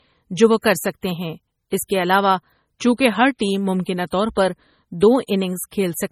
جو وہ کر سکتے ہیں اس کے علاوہ، چونکہ ہر ٹیم ممکنہ طور پر دو اننگز کھیل